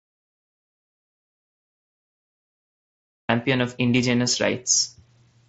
champion of "indigenous rights".